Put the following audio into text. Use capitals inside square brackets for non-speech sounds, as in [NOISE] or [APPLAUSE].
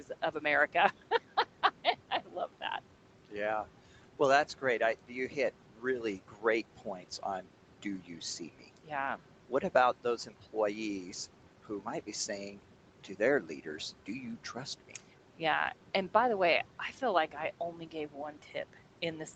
of america [LAUGHS] [LAUGHS] I love that. Yeah. Well, that's great. I, you hit really great points on do you see me? Yeah. What about those employees who might be saying, to their leaders, Do you trust me? Yeah. And by the way, I feel like I only gave one tip in the